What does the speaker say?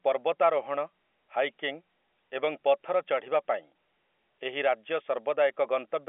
ପର୍ବତାରୋହଣ, hiking ଏବଂ ପଥର ଚଢ଼ିବା ପାଇଁ ଏହି ରାଜ୍ୟ ସର୍ବଦା ଏକ ଗନ୍ତବ୍ୟସ୍ଥଳ